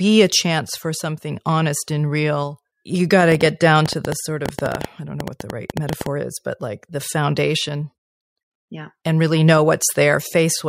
be a chance for something honest and real, you got to get down to the sort of the, I don't know what the right metaphor is, but like the foundation. Yeah. And really know what's there, face